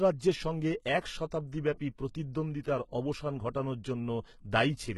রাজ্যের সঙ্গে এক শতাব্দীব্যাপী প্রতিদ্বন্দ্বিতার অবসান ঘটানোর জন্য দায়ী ছিলেন।